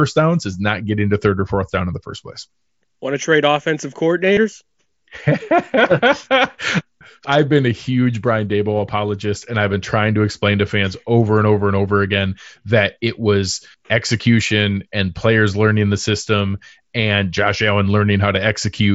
first downs is not get into third or fourth down in the first place. Want to trade offensive coordinators? I've been a huge Brian Daboll apologist, and I've been trying to explain to fans over and over and over again that it was execution and players learning the system and Josh Allen learning how to execute